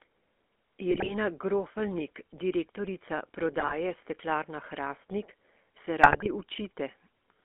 Irena Grofelnik, direktorica prodaje, Steklarna Hrastnik: "Se radi učite?